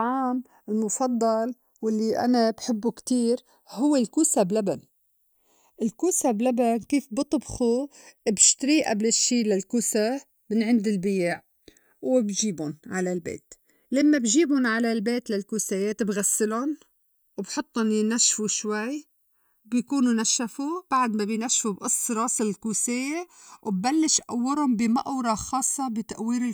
الطّعام المُفضّل والّي أنا بحبّو كتير هوّ الكوسا بلبن، الكوسا بلبن كيف بطبخوا؟ بِشْتري أبل الشّي للكوسا من عند البيّاع وبجيبُن على البيت لمّا بجيبُن على البيت للكوسيات بغسٍلُن وبحطُن ينَشْفو شوي بي كونو نشّفو، بعد ما ينشفو بئُص راس الكوساية وبلّش أّوّرُن بي مئورة خاصّة بي تِأوير